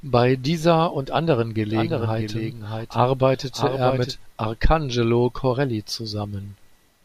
Bei dieser und anderen Gelegenheiten arbeitete er mit Arcangelo Corelli zusammen.